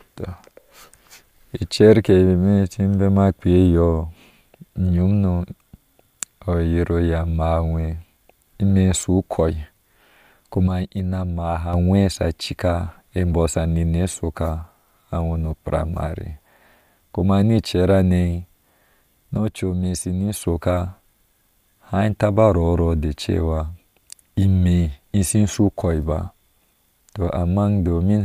Icer keme shi bema kpii eyoo i nyommo oyera maa anwe ime ishu ukoi kuma ina maa anwe sha aika ebɔɔ sha nene a shoka a nwe oprimary kuma ni icer hane nu ocu eme shini shoka hai taba rho orɔɔ de cewa ime ishin ishinshu ukoi ba amman domin